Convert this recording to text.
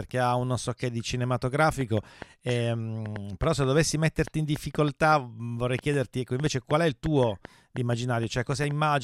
perché ha un non so che di cinematografico, ehm, però se dovessi metterti in difficoltà mm, vorrei chiederti ecco, invece qual è il tuo immaginario, cioè cosa immagini